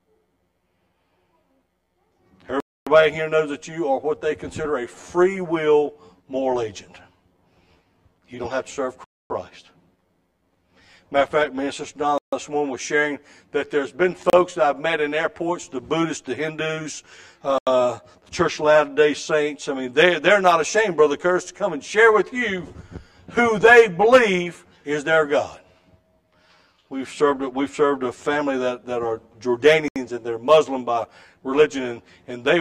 Everybody here knows that you are what they consider a free will moral agent. You don't have to serve Christ. Matter of fact, my Sister Donna this morning was sharing that there's been folks that I've met in airports, the Buddhists, the Hindus, uh, the Church of Latter-day Saints. I mean, they're, they're not ashamed, Brother Curtis, to come and share with you who they believe is their God. We've served, we've served a family that, that are Jordanians and they're Muslim by religion, and, and they,